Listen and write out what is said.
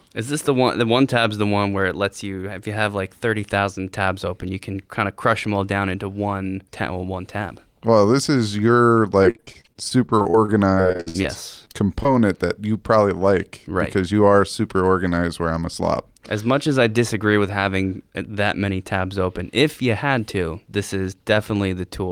Is this the one the one tab's the one where it lets you if you have like 30,000 tabs open, you can kind of crush them all down into one tab, well, one tab. Well, this is your like super organized yes. component that you probably like right. because you are super organized where I'm a slop. As much as I disagree with having uh, that many tabs open, if you had to, this is definitely the tool